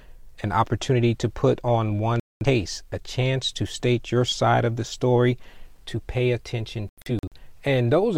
an opportunity to put on one's case, a chance to state your side of the story, to pay attention to. And those